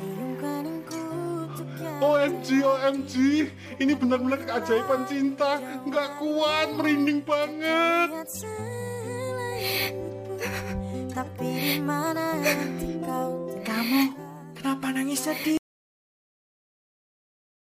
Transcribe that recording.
Cium OMG, OMG, ini benar-benar keajaiban cinta. Nggak kuat, merinding banget. Tapi mana Kamu kenapa nangis sedih? Apakah